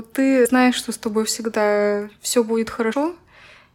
ты знаешь, что с тобой всегда все будет хорошо,